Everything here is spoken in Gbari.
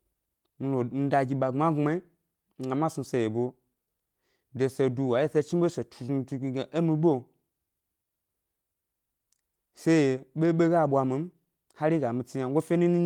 mi lo mi da gi ɓa gbmagbma mi gna ma snu se yebo de se duwa se chni ɓe se snu ge tugni ge é mi ɓe o sé ye ɓeɓe ga ɓwa mi n, hari ga mi tsi wyangofe nini